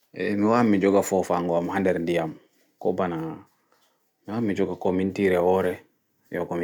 Eeh mi wawa mi joga foofaango am ha nɗer nɗiyam ko ɓana mi wawan mi joga ko mintire woore ko